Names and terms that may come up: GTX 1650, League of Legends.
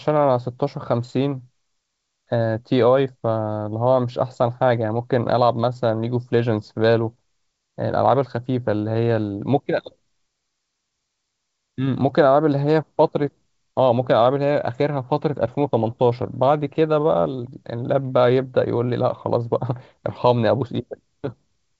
عشان أنا 1650 آه تي أي فاللي هو مش أحسن حاجة يعني ممكن ألعب مثلا ليج اوف ليجندز فالو الألعاب الخفيفة اللي هي ال- ممكن مم. ممكن الالعاب اللي هي في فتره اه ممكن الالعاب اللي هي اخرها فتره 2018 بعد كده بقى ال- اللاب بقى يبدا يقول لي لا خلاص بقى ارحمني يا ابوس ايدك